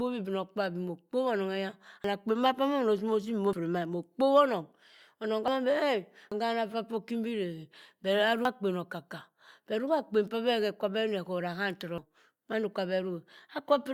kpobha ibinokpabi, mo kpobha onong aya. And akpan mba pah mosimo ozim mah opiri mah e. ono kpobho onong. onong kwa abhang mbi eh, rong hanaa vaa pa okim ba irek e. Be ruk akpen okaka. beh ruha akpen p'abeh ba abe na chorr aham tora onong. mando kwa abeh ruhi. Akwa piri